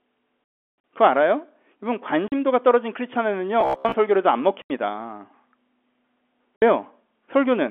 그거 알아요? 이분 관심도가 떨어진 크리스찬에는요 어떤 설교라도 안 먹힙니다. 왜요? 설교는